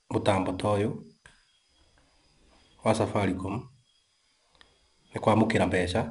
mũtambo ta ũyũ wa Safaricom nĩ kwamũkĩra mbeca, gũtũma